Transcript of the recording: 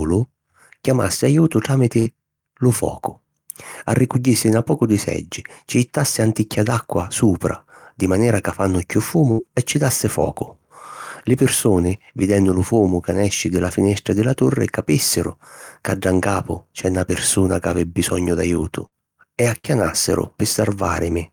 sulu, chiamassi ajutu tramiti lu focu. Arrunchiassi na pocu di seggi, ci jittassi 'anticchia d'acqua supra di manera ca fannu chiù fumu e ci dassi focu. Li pirsuni, vidennu lu fumu ca nesci di la finestra di la turri, capìssiru ca ddà ncapu c’è na pirsuna ca havi bisognu d'ajutu e acchianàssiru pi sarvàrimi.